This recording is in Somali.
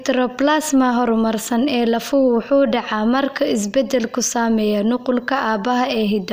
Heteroplasma horumarsan ee lafuhu wuxuu dhacaa marka isbeddelku saameeya nuqulka aabbaha ee